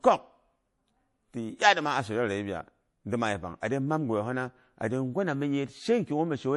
ko'ghk, ti yaadima a saudi arabia. Doma yepang a de nam goiyogina, ade gwana mi yiiyit shing kigu mi shiwu